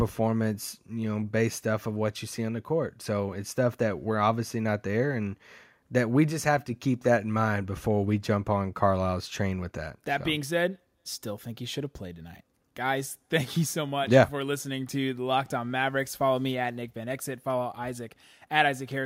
performance, you know, based stuff of what you see on the court. So it's stuff that we're obviously not there and that we just have to keep that in mind before we jump on Carlisle's train with that. That so. being said, still think he should have played tonight guys, thank you so much yeah. for listening to the Lockdown Mavericks. Follow me at Nick Van Exit. Follow Isaac at Isaac Harris